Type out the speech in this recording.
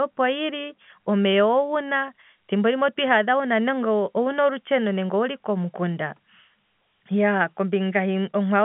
opo yili, omeya owuna, thimbo limwe otwiihadha nande owuli komukunda, kombingahimwe